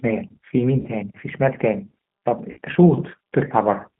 شمال في يمين تاني في شمال تاني طب شوط تطلع بره